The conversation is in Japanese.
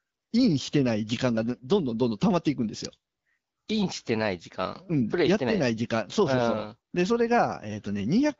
インしてない時間がどんどんどんどん溜まっていくんですよ。インしてない時間うん。プレイしてない。やってない時間。そうそうそう。うん、で、それが、えっ、ー、とね、